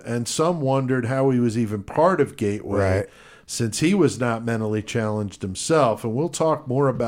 and some wondered how he was even part of Gateway right. since he was not mentally challenged himself. And we'll talk more about